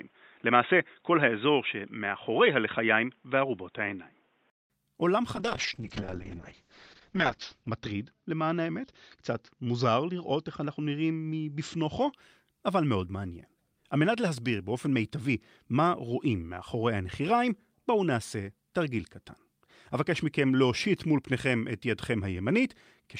למעשה, כל האזור שמאחורי הלחיים וערובות העיניים. עולם חדש נגלה לעיניי. מעט מטריד, למען האמת, קצת מוזר לראות איך אנחנו נראים מבפנוכו, אבל מאוד מעניין. על מנת להסביר באופן מיטבי מה רואים מאחורי הנחיריים, בואו נעשה תרגיל קטן. אבקש מכם להושיט מול פניכם את ידכם הימנית,